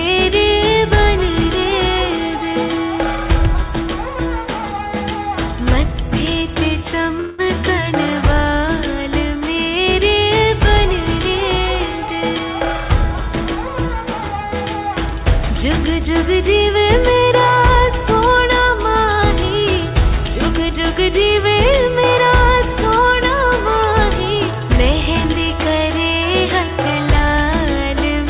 जीव में